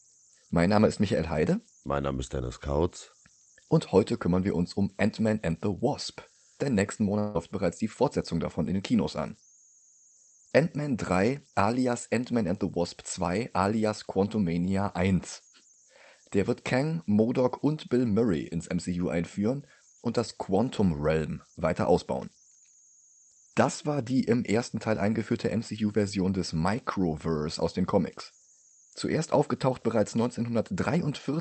Mein Name ist Michael Heide. Mein Name ist Dennis Kautz. Und heute kümmern wir uns um Ant-Man and the Wasp. Denn nächsten Monat läuft bereits die Fortsetzung davon in den Kinos an. Ant-Man 3 alias Ant-Man and the Wasp 2 alias Quantumania 1. Der wird Kang, Modoc und Bill Murray ins MCU einführen und das Quantum Realm weiter ausbauen. Das war die im ersten Teil eingeführte MCU-Version des Microverse aus den Comics. Zuerst aufgetaucht bereits 1943